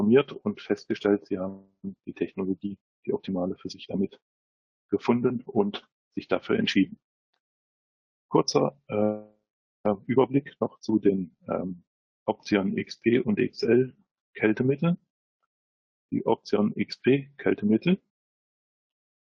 informiert und festgestellt, sie haben die Technologie, die optimale für sich damit gefunden und sich dafür entschieden. Kurzer äh, Überblick noch zu den ähm, Optionen XP und XL Kältemittel. Die Option XP Kältemittel.